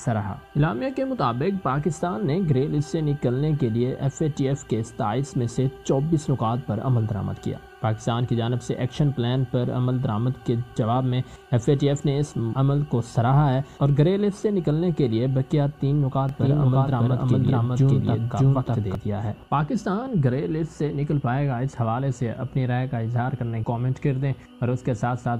सराहा इलामिया के मुताबिक पाकिस्तान ने ग्रे लिस्ट से निकलने के लिए एफ ए टी एफ के सताइस में से चौबीस नुकात पर अमल दरामद किया पाकिस्तान की जानब से एक्शन प्लान पर अमल दरामद के जवाब में एफ ए टी एफ ने इस अमल को सराहा है और ग्रे लिस्ट से निकलने के लिए बकिया तीन नुकात पर अमल दरामद के लिए जून तक का वक्त दे दिया है पाकिस्तान ग्रे लिस्ट से निकल पाएगा इस हवाले से अपनी राय का इजहार करने कॉमेंट कर दें और उसके साथ साथ